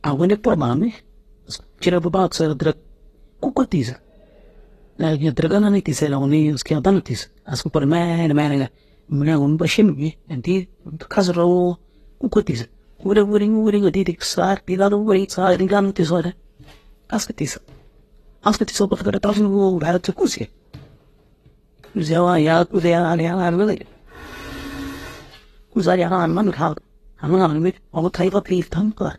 ogoni bur baammi asku bur baŋore tigisoore direg kûko tigisig ini addira galabbe kisire ogoni aski addana tigisig aski kure mele mele mire ogoni bur šimimmi addi kasaruu koke tigisig tigisoore aski tigisig aski tigisoore kûrtu dere casirgoo kûrsu kûrsu yaŋa yak yaŋa hananiŋi kûrsu ari yaŋa haraniŋi haraniŋa hananiŋi